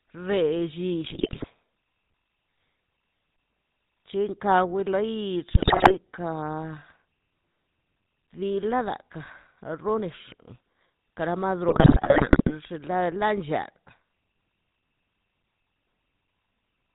relli chinka wi loi id xiladika dila daka ronix kara madrugar xinla lanlla